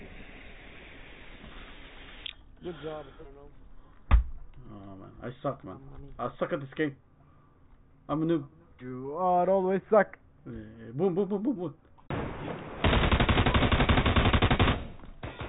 Good job, Oh man, I suck, man. I suck at this game. I'm a noob. You are always suck. Boom, boom, boom, boom, boom.